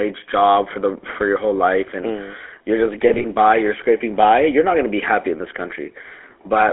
wage job for the for your whole life, and mm. you're just getting by, you're scraping by, you're not gonna be happy in this country. But